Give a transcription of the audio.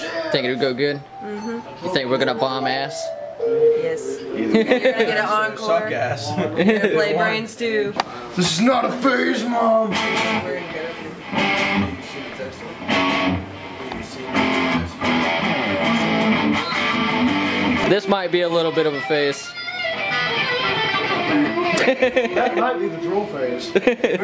Think it'll go good? Mm-hmm. You think we're gonna bomb ass? Yes. We're gonna get an encore. Suck ass. are gonna play Brains too. This is not a phase, Mom! This might be a little bit of a phase that might be the drool phase.